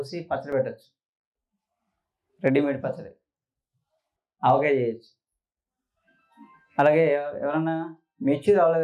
కోసి పచ్చడి పెట్టచ్చు రెడీమేడ్ పచ్చడి ఆవకాయ చేయొచ్చు అలాగే ఎవరన్నా మెచ్చి